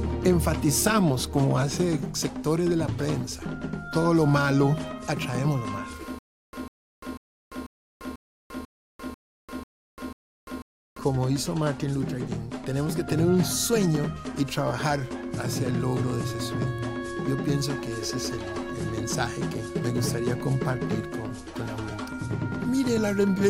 enfatizamos, como hace sectores de la prensa, todo lo malo, atraemos lo malo. como hizo Martin Luther King. Tenemos que tener un sueño y trabajar hacia el logro de ese sueño. Yo pienso que ese es el, mensaje que me gustaría compartir con, la juventud. Mire, el